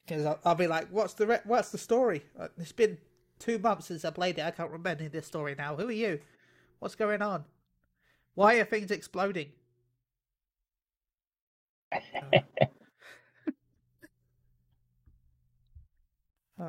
because I'll, I'll, be like, "What's the re- what's the story? Uh, it's been two months since I played it. I can't remember this story now. Who are you? What's going on? Why are things exploding?"